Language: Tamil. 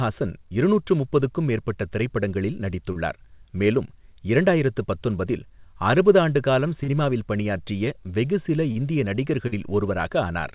கமல்ஹாசன் இருநூற்று முப்பதுக்கும் மேற்பட்ட திரைப்படங்களில் நடித்துள்ளார், மேலும் இரண்டாயிரத்து பத்தொன்பதில் அறுபது ஆண்டு காலம் சினிமாவில் பணியாற்றிய வெகு சில இந்திய நடிகர்களில் ஒருவராக ஆனார்.